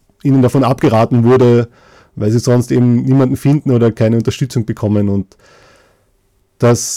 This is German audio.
ihnen davon abgeraten wurde, weil sie sonst eben niemanden finden oder keine Unterstützung bekommen. Und das